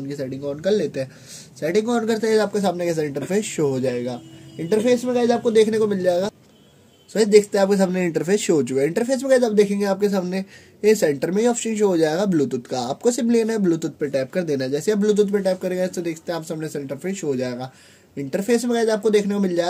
की सेटिंग को ऑन कर लेते हैं सेटिंग को ऑन करते हैं आपके सामने कैसा इंटरफेस शो हो जाएगा इंटरफेस में कैसे आपको देखने को मिल जाएगा सो ये देखते हैं आपके सामने इंटरफेस शो हो चुका है इंटरफेस में आप देखेंगे आपके सामने ये सेंटर में ही ऑप्शन शो हो जाएगा ब्लूटूथ का आपको सिर्फ लेना है ब्लूटूथ पे टैप कर देना है जैसे आप ब्लूटूथ पे टैप करेंगे तो देखते हैं आप सामने सेंटर पर शो हो जाएगा इंटरफेस में गैज आपको देखने को मिल जाएगा